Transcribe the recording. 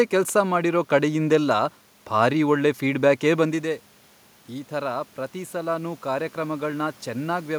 ಕೆಲ್ಸ ಮಾಡಿರೋ ಕಡೆಯಿಂದೆಲ್ಲ ಭಾರಿ ಒಳ್ಳೆ ಫೀಡ್ಬ್ಯಾಕೇ ಬಂದಿದೆ. ಈ ಥರ ಪ್ರತೀ ಸಲನೂ ಕಾರ್ಯಕ್ರಮಗಳ್ನ ಚೆನ್ನಾಗ್